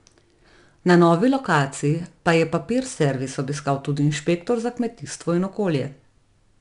Na novi lokaciji pa je Papir Servis obiskal tudi inšpektor za kmetijstvo in okolje.